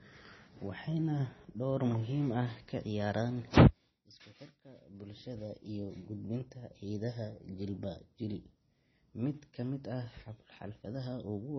waxayna door muhiim ah ka ciyaaraan isku xirka bulshada iyo gudbinta hiddaha jiilba jiil. Mid ka mid ah xafladaha ugu